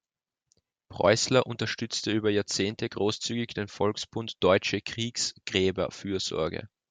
Preußler unterstützte über Jahrzehnte großzügig den Volksbund Deutsche Kriegsgräberfürsorge.